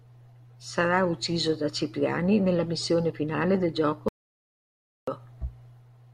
Sarà ucciso da Cipriani nella missione finale del gioco